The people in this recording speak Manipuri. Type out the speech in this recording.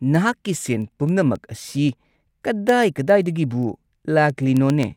ꯅꯍꯥꯛꯀꯤ ꯁꯦꯟ ꯄꯨꯝꯅꯃꯛ ꯑꯁꯤ ꯀꯗꯥꯏ-ꯀꯗꯥꯏꯗꯒꯤꯕꯨ ꯂꯥꯛꯂꯤꯅꯣꯅꯦ